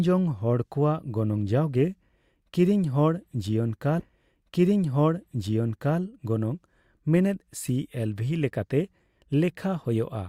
ᱡᱚᱝ ᱦᱚᱲ ᱠᱚᱣᱟᱜ ᱜᱚᱱᱚᱝ ᱡᱟᱣᱜᱮ ᱠᱤᱨᱤᱧ ᱦᱚᱲ ᱡᱤᱭᱚᱱ ᱠᱟᱞ ᱜᱚᱱᱚᱝ ᱢᱮᱱᱮᱫ ᱥᱤᱹᱮᱞᱹᱵᱷᱤ ᱞᱮᱠᱟᱛᱮ ᱞᱮᱠᱷᱟ ᱦᱳᱭᱳᱜᱼᱟ ᱾